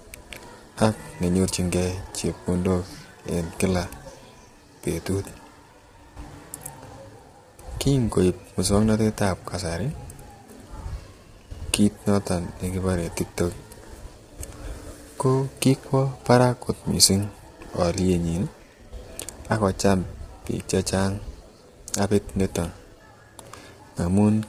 ak yenyorchuke chebkondok. En Kila betut kingoib musuaknotetab kasari kit noton nekikuren tiktok ko kikwa barak kot missing alietnyin ih , akocham bik chechang habit niton amuun